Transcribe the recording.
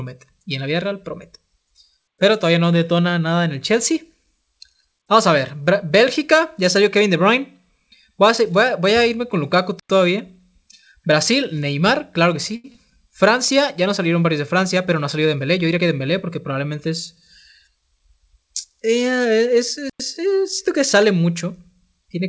promete. Y en la vida promete. Pero todavía no detona nada en el Chelsea. Vamos a ver. Bélgica, ya salió Kevin De Bruyne. Voy a, irme con Lukaku todavía. Brasil, Neymar, claro que sí. Francia, ya no salieron varios de Francia, pero no ha salido Dembélé. Yo diría que Dembélé porque probablemente es... Eh, es, siento que sale mucho. Tiene